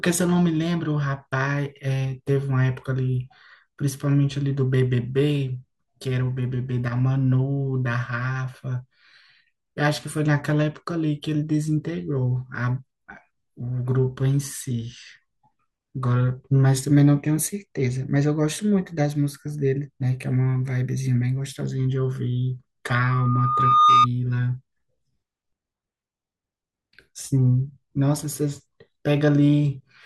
porque se eu não me lembro, o rapaz é, teve uma época ali, principalmente ali do BBB, que era o BBB da Manu, da Rafa. Eu acho que foi naquela época ali que ele desintegrou a- o grupo em si. Agora, mas também não tenho certeza. Mas eu gosto muito das músicas dele, né? Que é uma vibezinha bem gostosinha de ouvir, calma, tranquila. Sim. Nossa, você pega ali